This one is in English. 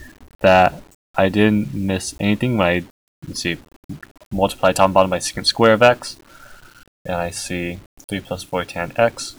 that I didn't miss anything when I, let's see, multiply top and bottom by secant square of x and I see 3 plus 4 tan x.